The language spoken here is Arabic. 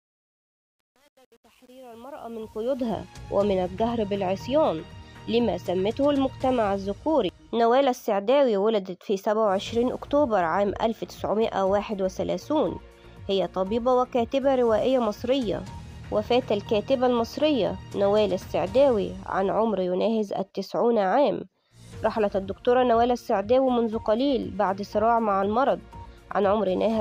أشهر من نادى بتحرير المرأة من قيودها ومن الجهر بالعصيان لما سمته المجتمع الذكوري نوالة السعداوي ولدت في 27 أكتوبر عام 1931 هي طبيبة وكاتبة روائية مصرية وفاة الكاتبة المصرية نوال السعداوي عن عمر يناهز التسعون عام رحلت الدكتورة نوال السعداوي منذ قليل بعد صراع مع المرض عن عمر ناهز